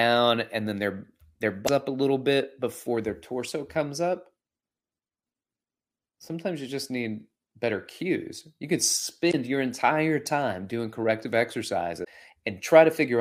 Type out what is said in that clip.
down and then their their butt up a little bit before their torso comes up. Sometimes you just need better cues. You could spend your entire time doing corrective exercises and try to figure